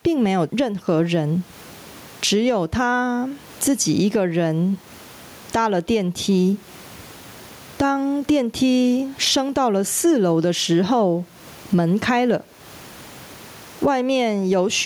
并没有任何人，只有他自己一个人搭了电梯。当电梯升到了四楼的时候，门开了，外面有许